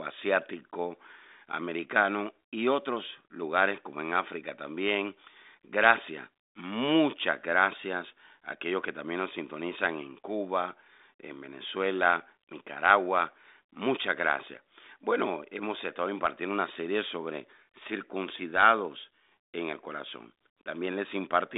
asiático, americano y otros lugares como en África también. Gracias, muchas gracias a aquellos que también nos sintonizan en Cuba, en Venezuela, Nicaragua. Muchas gracias. Bueno, hemos estado impartiendo una serie sobre circuncidados en el corazón también les impartí,